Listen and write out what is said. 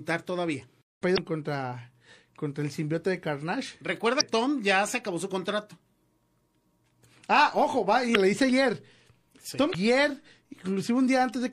juntar todavía. Spider-Man contra, contra el simbiote de Carnage. Recuerda Tom ya se acabó su contrato. Ah, ojo, va. Y te la hice ayer. Tom ayer, inclusive un día antes de